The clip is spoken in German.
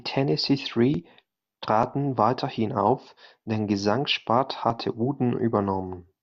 Tennessee Three traten weiterhin auf, den Gesangspart hatte Wootton übernommen.